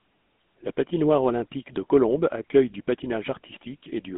La patinoire olympique de Colombes accueille du patinage artistique et du